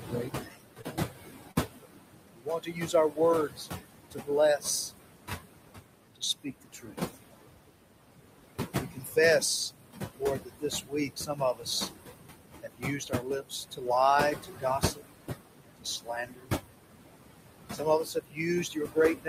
great name. We want to use our words to bless and to speak the truth. We confess, Lord, that this week some of us have used our lips to lie, to gossip, to slander. Some of us have used your great name in